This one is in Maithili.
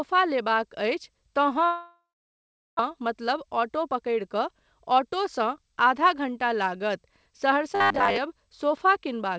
सोफा लेबाक अछि तँ हम मतलब ऑटो पकड़ि कऽ, ऑटोसँ आधा घण्टा लागत, सहरसा जायब सोफा किनबाक